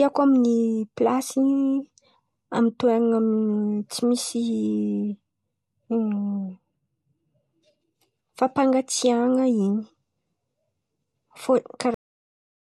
tiako amin’ny plasy amy toeran̈a tsy min̈y fampangatsiahan̈a in̈y. Fô- karà